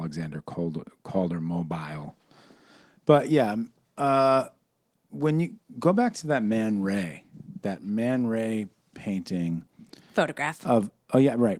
Alexander Calder, Calder mobile but yeah, um, uh, when you go back to that Man Ray, that Man Ray painting photograph of oh yeah right